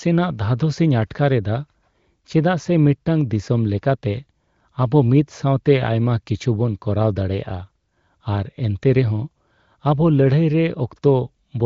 ᱱᱟᱥᱮᱱᱟᱜ ᱫᱷᱟᱫᱚᱥᱤᱧ ᱟᱴᱠᱟᱨ ᱮᱫᱟ ᱪᱮᱫᱟᱜᱼᱥᱮ ᱢᱤᱫᱴᱟᱝ ᱫᱤᱥᱚᱢ ᱞᱮᱠᱟᱛᱮ ᱟᱵᱚ ᱢᱤᱫ ᱥᱟᱣᱛᱮ ᱟᱭᱢᱟ ᱠᱤᱪᱷᱩᱵᱚᱱ ᱠᱚᱨᱟᱣ ᱫᱟᱲᱮᱭᱟᱜᱼᱟ ᱟᱨ ᱮᱱᱨᱮᱦᱚᱸ ᱟᱵᱚ ᱞᱟᱹᱲᱦᱟᱹᱭ ᱨᱮ ᱚᱠᱛᱚ